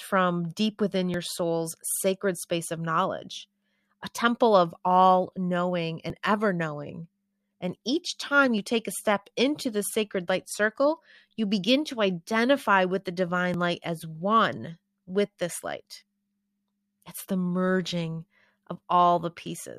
from deep within your soul's sacred space of knowledge a temple of all knowing and ever knowing. And each time you take a step into the sacred light circle, you begin to identify with the divine light as one with this light. It's the merging of all the pieces